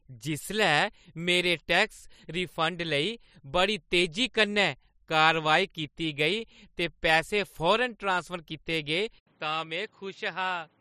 जिसलै मेरे tax refund लेई बड़ी तेजी कन्नै कारवाई कीती गेई ते पैसे फौरन ट्रांसफर कीते गे तां में खुश हा।